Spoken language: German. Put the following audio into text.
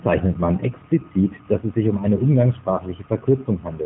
kennzeichnet man explizit, dass es sich um eine umgangssprachliche Verkürzung handelt.